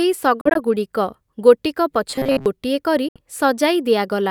ଶଗଡ଼ଗୁଡ଼ିକ, ଗୋଟିକ ପଛରେ ଗୋଟିଏ କରି ସଜାଇ ଦିଆଗଲା ।